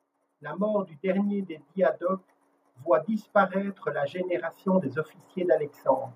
La mort du dernier des Diadoques voit disparaître la génération des officiers d'Alexandre.